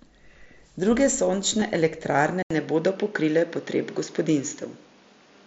Druge sončne elektrarne ne bodo pokrile potreb gospodinjstev.